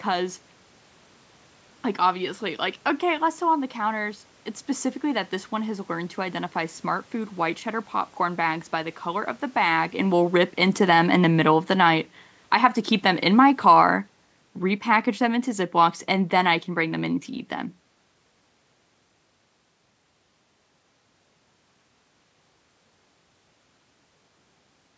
because like obviously like okay let's go on the counters it's specifically that this one has learned to identify smart food white cheddar popcorn bags by the color of the bag and will rip into them in the middle of the night I have to keep them in my car repackage them into Ziplocs and then I can bring them in to eat them